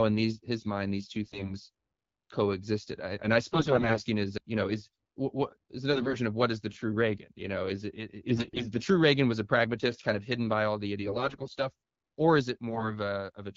in these his mind these two things coexisted. I, and I suppose what I'm asking is, you know, is what is another version of what is the true Reagan? You know, is it is it is the true Reagan was a pragmatist, kind of hidden by all the ideological stuff, or is it more of a of a